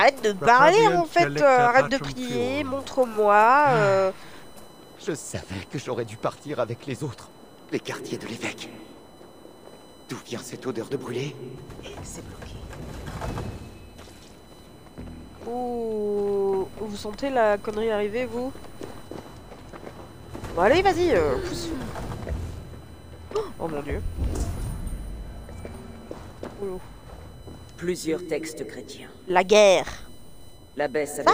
de parler, en fait. Euh, arrête de prier. Montre-moi. Euh. Ah. Je savais que j'aurais dû partir avec les autres. Les quartiers de l'évêque. D'où vient cette odeur de brûlé C'est bloqué. Ouh vous sentez la connerie arriver, vous Bon allez, vas-y, euh, Oh mon dieu. Plusieurs textes chrétiens. La guerre. La baisse avait